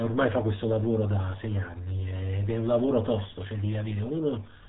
ormai fa questo lavoro da sei anni ed è un lavoro tosto, cioè devi avere uno,